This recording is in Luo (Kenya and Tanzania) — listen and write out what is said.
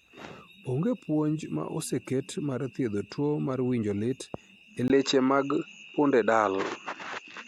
Onge puonj ma oseket mar thiedho tuo mar winjo lit e leche mag pudendal